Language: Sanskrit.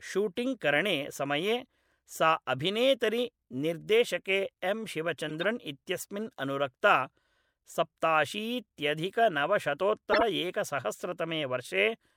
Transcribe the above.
शूटिङ्ग्करणे समये सा अभिनेतरि निर्देशके एम् शिवचन्द्रन् इत्यस्मिन् अनुरक्ता सप्ताशीत्यधिकनवशतोत्तरएकसहस्रतमे वर्षे